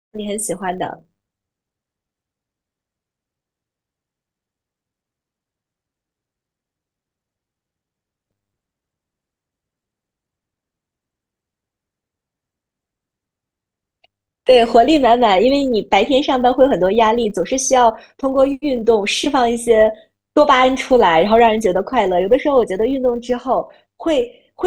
你很喜欢的？对，活力满满，因为你白天上班会有很多压力，总是需要通过运动释放一些多巴胺出来，然后让人觉得快乐。有的时候我觉得运动之后会会